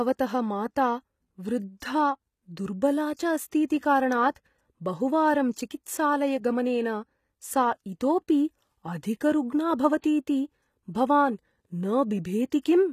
भवतः माता वृद्धा दुर्बला च अस्तीति कारणात्, बहुवारं चिकित्सालयगमनेन सा इतोपि अधिकरुग्णा भवतीति भवान् न बिभेति किम्?